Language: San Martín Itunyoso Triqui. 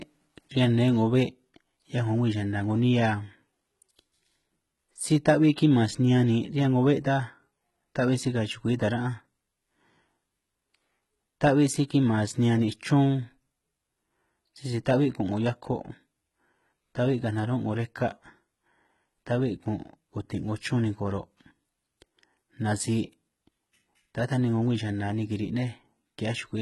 riñan ne 'ngo be' 'hiaj 'ngo ngwi chana 'ngo nihia si ta'bi kiman snian nin' riñan 'ngo be' ta ta'bi si ka chukwi tara'anj ta'bi si kiman snian nin' chun sisi ta'bi kun' 'ngo hiako' ta'bi ka'anj narun' 'ngo reka' ta'bi kun' kutin' 'ngo chun ni koro' nasi' ta taj ni 'ngo ngwi chana ni kiri' nej ki'hiaj chukui